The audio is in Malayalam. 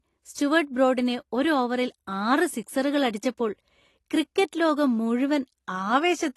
സ്റ്റുവർട്ട് ബ്രോഡിനെ ഒരു ഓവറിൽ ആറ് സിക്സറുകൾ അടിച്ചപ്പോൾ ക്രിക്കറ്റ് ലോകം മുഴുവൻ ആവേശത്തിലായി.